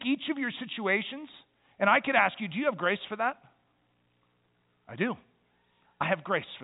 each of your situations, and I could ask you, do you have grace for that? I do. I have grace for